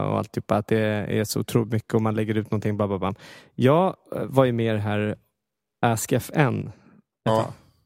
och allt typ att det är så otroligt mycket och man lägger ut någonting, bam, bam, bam. Jag eh, var ju med här AskFN ja.